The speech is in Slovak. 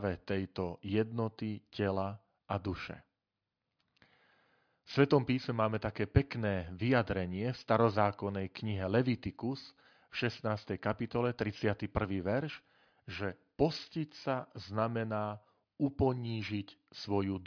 tejto jednoty tela a duše. V Svetom písme máme také pekné vyjadrenie v starozákonnej knihe Leviticus v 16. kapitole 31. verš, že postiť sa znamená uponížiť svoju